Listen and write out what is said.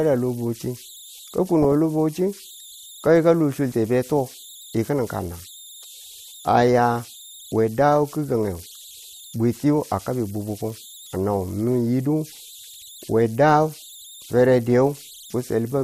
we lo Bauchi, ka kunu we lo bauchi ka yika lo sunte ng ti ki̱nin ka nang aya we da gi̱gang,, bwiti a kabi bukbuku we da ferediyang yo selibu